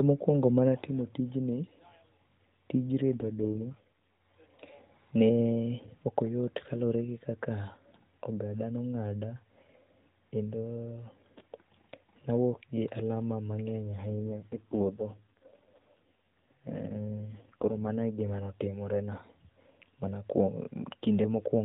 mokuongo mane atimo tijni, tij ridho oduma, ne okoyot kaluore gi kaka ogada nong'ada kendo nawuok gi alama mang'eny ahinya e puodho. eeh, Koro mano e gima notimore na kinde mokuongo